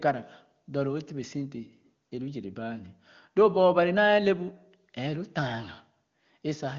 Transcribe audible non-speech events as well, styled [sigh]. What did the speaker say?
kara dɔ loo [noise] si dee é lu yɛrɛ bavsa nevlo bor Baṅ naa e le bu e lu taaga é sa a